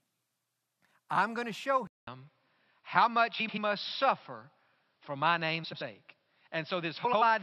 I'm going to show him how much he must suffer for my name's sake. And so, this whole idea